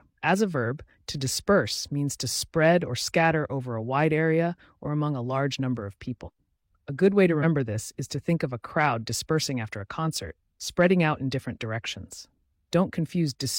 As a verb, to disperse means to spread or scatter over a wide area or among a large number of people. A good way to remember this is to think of a crowd dispersing after a concert, spreading out in different directions. Don't confuse